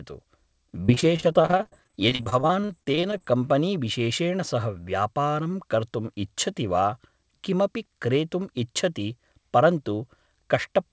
विशेषतः यदि भवान् तेन कम्पनीविशेषेण सह व्यापारं कर्तुम् इच्छति वा किमपि क्रेतुम् इच्छति परन्तु